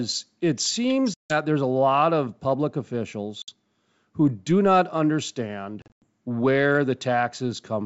it seems that there's a lot of public officials who do not understand where the taxes come